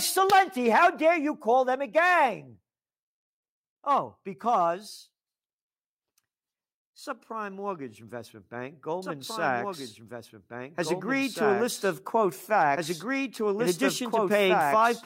Celente, how dare you call them a gang? Oh, because subprime mortgage investment bank, Goldman Sachs, has agreed to a list of quote facts in addition to paying